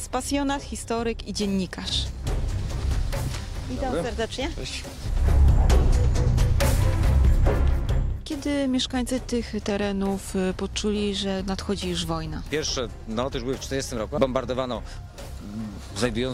pasjonat, historyk i dziennikarz. Witam Dobry. serdecznie. Cześć. Kiedy mieszkańcy tych terenów y, poczuli, że nadchodzi już wojna? Pierwsze no to już były w 1940 roku. Bombardowano znajdujący